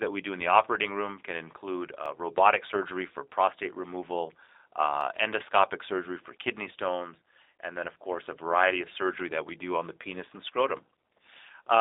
that we do in the operating room can include uh, robotic surgery for prostate removal, uh, endoscopic surgery for kidney stones, and then, of course, a variety of surgery that we do on the penis and scrotum.